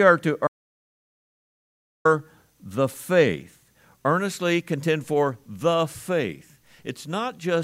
are to for the faith. Earnestly contend for the faith. It's not just